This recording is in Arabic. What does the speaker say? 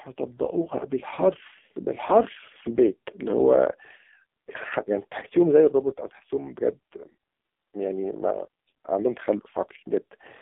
يطبقوها بالحرف بالحرف في البيت اللي هو ح- يعني تحسيهم زي الروبوت او تحسيهم بجد يعني ما عندهم تخلف عقلي بجد